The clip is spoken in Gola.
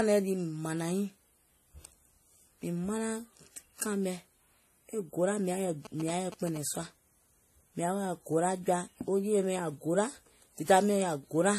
nɛ liiìm mànaìŋ, mìŋ maŋaŋ kaìŋ mɛ̀, e golà mìŋ yaà yɛi kpɛ̀nɛ̀ŋ sùà. Mìŋ yaà wa golà jɔa, yèye miɔ̀ŋ yaà golà, dèda miɔ̀ŋ yaà golà,